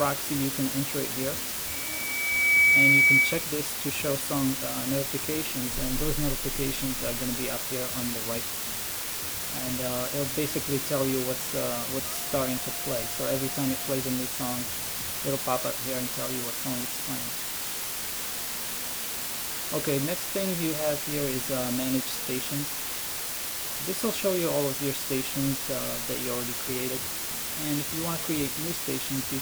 proxy, you can enter it here. And you can check this to show song uh, notifications and those notifications are going to be up here on the right. And uh, it'll basically tell you what's, what's starting to play. So every time it plays a new song, it'll pop up here and tell you what song it's playing. Okay, next thing you have here is uh, manage stations. This will show you all of your stations uh, that you already created. And if you want to create new stations, you